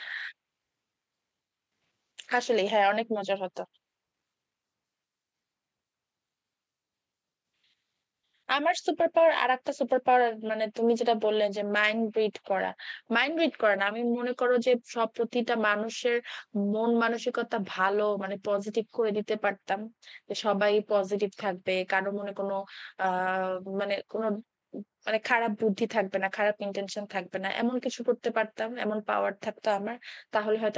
আসলে হ্যাঁ অনেক মজার হতো আমার সুপার পাওয়ার আর একটা সুপার পাওয়ার মানে তুমি যেটা বললে যে মাইন্ড রিড করা মাইন্ড রিড করা না আমি মনে করো যে সব প্রতিটা মানুষের মন মানসিকতা ভালো মানে পজিটিভ করে দিতে পারতাম যে সবাই পজিটিভ থাকবে কারো মনে কোনো আহ মানে কোনো মানে খারাপ বুদ্ধি থাকবে না খারাপ ইন্টেনশন থাকবে না এমন কিছু করতে পারতাম এমন পাওয়ার থাকতো আমার তাহলে হয়তো